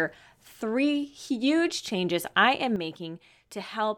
three huge changes I am making to help